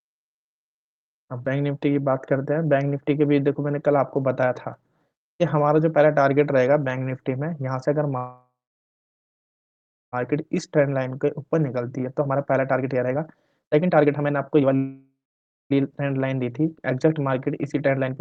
अब bank Nifty की बात करते हैं बैंक निफ्टी के भी देखो मैंने कल आपको बताया था कि हमारा जो पहला टारगेट रहेगा बैंक निफ्टी में यहाँ से अगर मार्केट इस ट्रेंड लाइन के ऊपर निकलती है तो हमारा पहला टारगेट यह रहेगा सेकेंड टारगेट हमें आपको ये वाली ट्रेंड लाइन दी थी एग्जैक्ट मार्केट इसी ट्रेंड लाइन पर